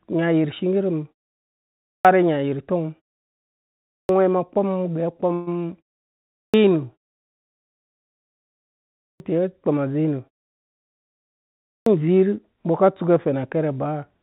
inya yerh shiggah ru mum ki farhe inya yerh ongmum agohɛ mum a kpomum ge akpom adzee imu ti kpom adze inu dzir ka tsuke fena kɛra benga